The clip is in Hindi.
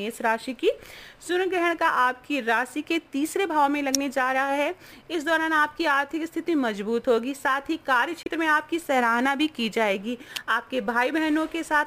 मेष राशि की सूर्य ग्रहण का आपकी राशि के तीसरे भाव में लगने जा रहा है इस दौरान आपकी आर्थिक स्थिति मजबूत होगी साथ ही कार्य क्षेत्र में आपकी सराहना भी की जाएगी आपके भाई बहनों के साथ